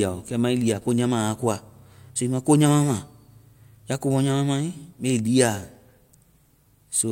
lia o. Kɛ ma ii lia ko nyama wa koa. so ii ma ko nyama ma. ya ko nyama mae, mbe ii lia. so